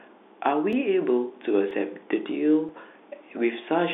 are we able to accept the deal with such